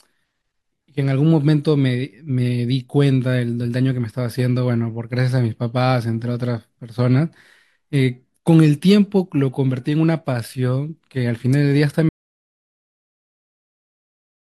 y que en algún momento me, me di cuenta del, del daño que me estaba haciendo, bueno, por gracias a mis papás, entre otras personas, eh, con el tiempo lo convertí en una pasión que al final del día hasta me